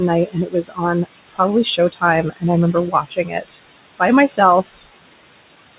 night and it was on probably Showtime. And I remember watching it by myself